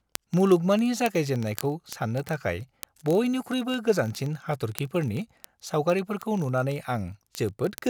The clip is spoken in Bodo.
मुलुगमानि जागायजेन्नायखौ सान्नो थाखाय बयनिख्रुइबो गोजानसिन हाथर्खिफोरनि सावगारिफोरखौ नुनानै आं जोबोद